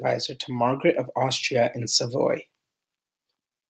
advisor to Margaret of Austria in Savoy.